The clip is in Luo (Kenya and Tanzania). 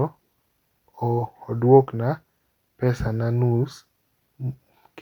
odwokna pesa na nus